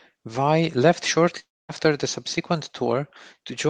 Vai left shortly after the subsequent tour to